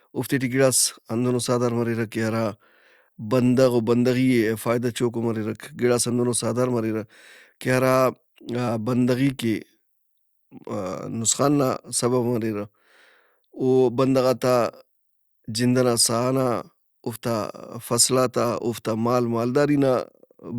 اوفتے ٹی گڑاس ہندنو سہدار مریرہ کہ ہرا بندغ و بندغی ئے فائدہ چوکوم اریرک۔ گِڑاس ہندنو سہدارم اریرہ کہ ہرا بندغی کہ نسخان نا سبب مریرہ۔ او بندغات آ جِند ئنا ساہ ئنا، اوفتا فصلات آ، اوفتا مال ومالداری نابدی